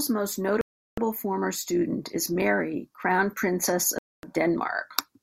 most notable former student is Mary, Crown Princess of Denmark.